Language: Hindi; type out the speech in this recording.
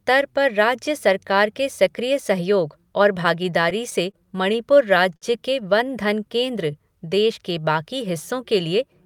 स्तर पर राज्य सरकार के सक्रिय सहयोग और भागीदारी से मणिपुर राज्य के वन धन केंद्र, देश के बाकी हिस्सों के लिए